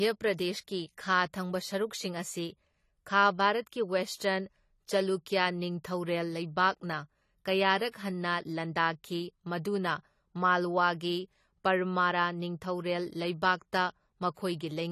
ꯄ꯭ꯔꯗꯦꯁꯀꯤ ꯈꯥ ꯊꯪꯕ ꯁꯔꯨꯛꯁꯤꯡ ꯑꯁꯤ ꯈꯥ ꯚꯥꯔꯠꯀꯤ ꯋꯦꯁꯇꯔꯟ ꯆꯥꯂꯨꯀ꯭ꯌ ꯅꯤꯡꯊꯧꯔꯦꯜ ꯂꯩꯕꯥꯛꯅ ꯀꯌꯥꯔꯛ ꯍꯟꯅ ꯂꯥꯟꯗꯥꯈꯤ ꯃꯗꯨꯅ ꯃꯥꯜꯋꯥꯒꯤ ꯄꯔꯃꯔꯥ ꯅꯤꯡꯊꯧꯔꯦꯜ ꯂꯩꯕꯥꯛꯇ ꯃꯈꯣꯏꯒꯤ